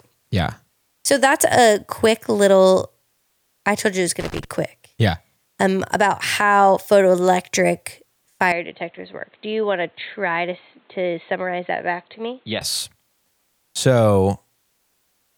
Yeah. So that's a quick little I told you it was going to be quick. Yeah. Um about how photoelectric fire detectors work. Do you want to try to to summarize that back to me? Yes. So